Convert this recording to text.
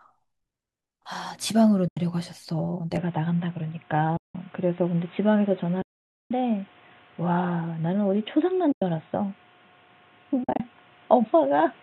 아, 지방으로 내려가셨어. 내가 나간다 그러니까. 그래서 근데 지방에서 전화를 하시는데, 와, 나는 어디 초상난 줄 알았어. 정말 엄마가